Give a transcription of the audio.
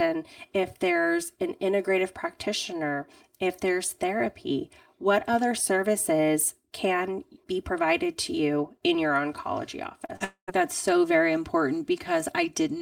if there's an integrative practitioner, if there's therapy, what other services can be provided to you in your oncology office. that's so very important because I didn't